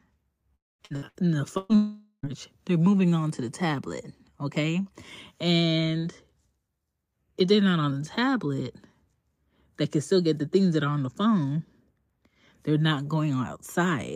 and the, and the phone charge, they're moving on to the tablet. Okay, and if they're not on the tablet, they can still get the things that are on the phone. They're not going outside.